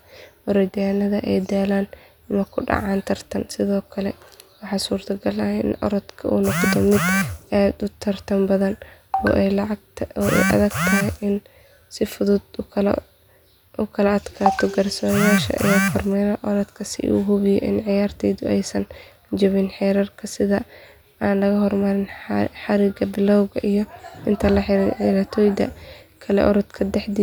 orodyahannada ay daalaan ama ku dhacaan tartanka sidoo kale waxaa suuragal ah in orodka uu noqdo mid aad u tartan badan oo ay adag tahay in si fudud loo kala adkaado garsooreyaal ayaa kormeera orodka si ay u hubiyaan in ciyaartoydu aysan jebin xeerarka sida in aan laga hormarin xariiqda bilowga iyo in aan la riixin ciyaartoyda kale orodka dhexdiisa